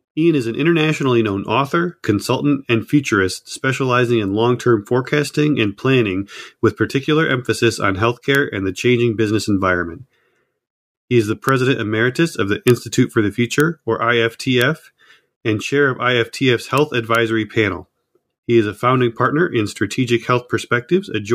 Ian is an internationally known author, consultant, and futurist specializing in long term forecasting and planning, with particular emphasis on healthcare and the changing business environment. He is the president emeritus of the Institute for the Future, or IFTF, and chair of IFTF's Health Advisory Panel. He is a founding partner in Strategic Health Perspectives, a